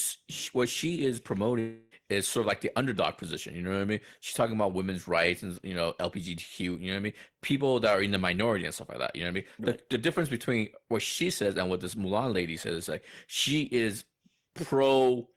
she, what she is promoting is sort of like the underdog position. You know what I mean? She's talking about women's rights and you know LGBTQ. You know what I mean? People that are in the minority and stuff like that. You know what I mean? Right. The, the difference between what she says and what this Mulan lady says is like she is pro